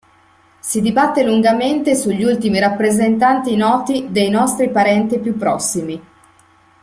Si dibatte lungamente sugli ultimi rappresentanti noti dei nostri parenti più prossimi.